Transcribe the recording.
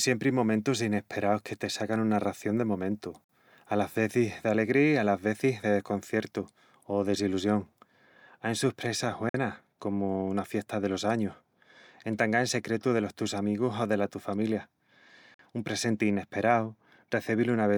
siempri momentus inesperaus que te sacan una ración de momentu, alas vezis d'alegri, alas vezis de desconciertu o desilusión. Ain suspresas güenas comu una fiesta delos añus, entangá en secretu delos tus amigus o dela tu familia, un presenti inesperau, recebil una